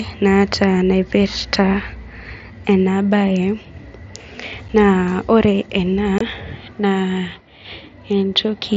naata naipirta ena baya naa ore ena naa entoki